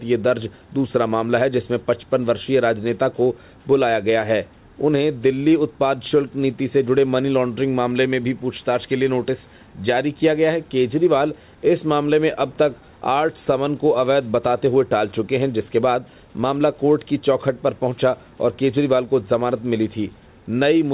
ये दर्ज दूसरा मामला है जिसमें पचपन वर्षीय राजनेता को बुलाया गया है उन्हें दिल्ली उत्पाद शुल्क नीति से जुड़े मनी लॉन्ड्रिंग मामले में भी पूछताछ के लिए नोटिस जारी किया गया है केजरीवाल इस मामले में अब तक आठ समन को अवैध बताते हुए टाल चुके हैं जिसके बाद मामला कोर्ट की चौखट पर पहुंचा और केजरीवाल को जमानत मिली थी नई